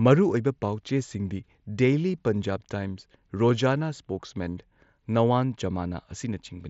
ꯃꯔꯨꯑꯣꯏꯕ ꯄꯥꯎ ꯆꯦꯁꯤꯡꯗꯤ ꯗꯦꯂꯤ ꯄꯟꯖꯥꯕ ꯇꯥꯏꯝꯁ, ꯔꯣꯓꯥꯅꯥ ꯁ꯭ꯄꯣꯛꯁꯃꯦꯟ, ꯅꯋꯥꯟ ꯓꯃꯥꯅꯥ, ꯑꯁꯤꯅꯆꯤꯡꯕꯅꯤ꯫